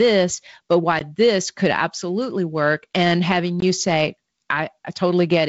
this, but why this could absolutely work. And having you say, I, I totally get